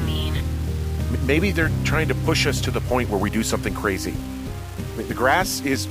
mean? M maybe they're trying to push us to the point where we do something crazy. The grass is